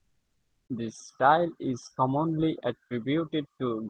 This style is commonly attributed to